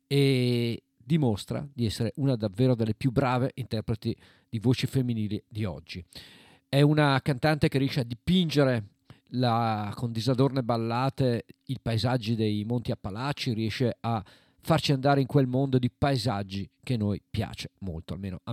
e dimostra di essere una davvero delle più brave interpreti di voci femminili di oggi. È una cantante che riesce a dipingere la, con disadorne ballate i paesaggi dei Monti Appalachi, riesce a farci andare in quel mondo di paesaggi che a noi piace molto, almeno a